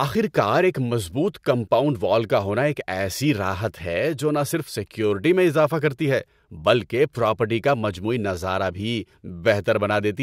آخر کار ایک مضبوط کمپاؤنڈ وال کا ہونا ایک ایسی راحت ہے جو نہ صرف سیکیورٹی میں اضافہ کرتی ہے بلکہ پراپرٹی کا مجموعی نظارہ بھی بہتر بنا دیتی